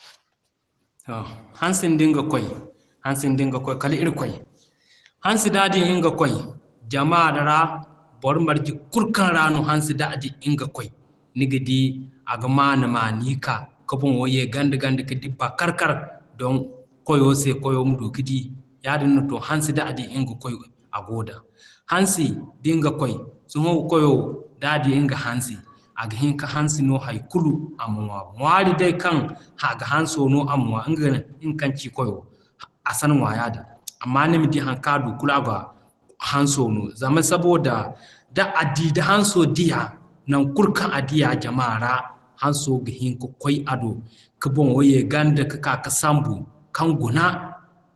Hansin dinga kwaay, hansin dinga kwaay kal irikoy. Hansi d'a di nga kwaay jama ra boro marje kulu kaŋ ra no hansi d'a di nga kwaay, niga di aga manu mani ka, ka boŋo ye ganda ganda ka dibba kar kar don kwayo se kwayo ma du ka di. Yaadin no to hansi d'a di nga kwaay agoo da. Hansin dinga kwaay, sohõ kwayo d'a di nga hansi aga hinka hansi no hay kulu ama ŋwa. Ŋwaari day kaŋ a ga hanso no ama ŋwa nga kaŋ ka ci kwayo a san ŋwa yaadin. Amma nima di haŋ kaŋ a du kulu a ga hanso no zama saboda d'a di da hanso diya nan kulu kaŋ a diya jama ra hanso ga hin ka kwaay ado ka boŋo ye ganda ka k'a ka sambu kaŋ guna